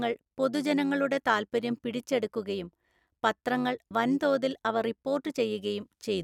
പൊതുജനങ്ങളുടെ താൽപ്പര്യം പിടിച്ചെടുക്കുകയും പത്രങ്ങൾ വൻതോതിൽ അവ റിപ്പോർട്ട് ചെയ്യുകയും ചെയ്തു.